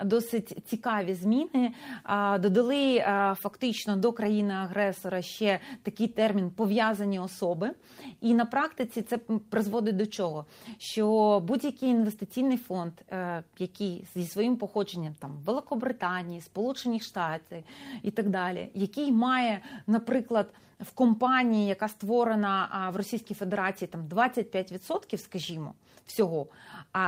досить цікаві зміни. Додали е, фактично до країни-агресора ще такий термін пов'язані особи. І на практиці це призводить до чого? Що будь-який інвестиційний фонд, е, який зі своїм походженням там Великобританії, Сполучені Штати і так далі, який має, наприклад, в компанії, яка створена в Російській Федерації, там 25%, скажімо, всього, а